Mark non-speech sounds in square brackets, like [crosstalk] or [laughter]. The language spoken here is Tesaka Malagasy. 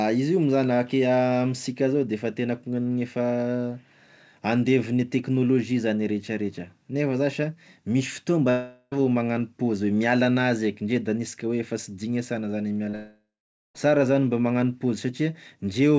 Izy io moa zany, ake [hesitation] amisika zao defa tena akoa gnagne efa [hesitation] andevone teknolozia zane e rehetra rehetra, nefa zasha misy fotoa mba avao magnano pôzy hoe miala anazy eky ndre da hanisika hoe efa sy digny asagna zany e miala sara zany mba magnano pôzy satria ndre eo